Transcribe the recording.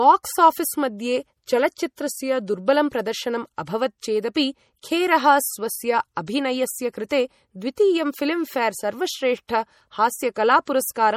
box office मध्ये चलच्चित्रस्य दुर्बलं प्रदर्शनम् अभवत् चेदपि खेरः स्वस्य अभिनयस्य कृते द्वितीयं फिल्मफेयर सर्वश्रेष्ठ हास्यकला पुरस्कारं